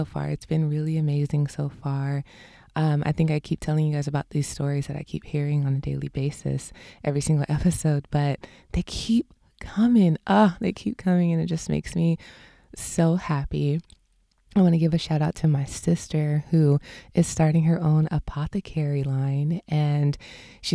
far. It's been really amazing so far. Um, I think I keep telling you guys about these stories that I keep hearing on a daily basis, every single episode, but they keep coming. Oh, they keep coming, and it just makes me so happy. I want to give a shout out to my sister who is starting her own apothecary line and she's